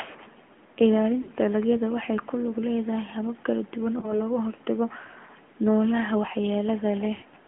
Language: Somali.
Ilaalinta dalagga waxay ku lug leedahay habab kala duwan looga hortago noolaha waxyeelada leh.